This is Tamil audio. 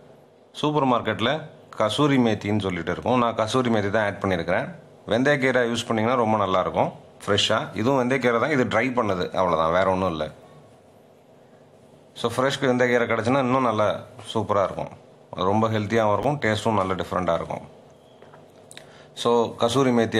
சூப்பர் மார்க்கெட்டில் கசூரி மேத்தின்னு சொல்லிட்டு இருக்கும் நான் கசூரி மேத்தி தான் ஆட் பண்ணியிருக்கிறேன் வெந்தயக்கீரை யூஸ் பண்ணிங்கன்னா ரொம்ப நல்லாயிருக்கும் ஃப்ரெஷ்ஷாக இதுவும் வெந்தயக்கீரை தான் இது ட்ரை பண்ணது அவ்வளோதான் வேறு ஒன்றும் இல்லை ஸோ ஃப்ரெஷ்க்கு வெந்தயக்கீரை கிடச்சின்னா இன்னும் நல்லா சூப்பராக இருக்கும் ரொம்ப ஹெல்த்தியாகவும் இருக்கும் டேஸ்ட்டும் நல்ல டிஃப்ரெண்ட்டாக இருக்கும் ஸோ கசூரி மேத்தி